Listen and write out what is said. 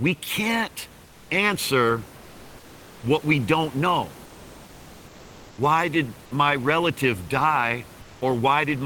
We can't answer what we don't know. Why did my relative die? Or why did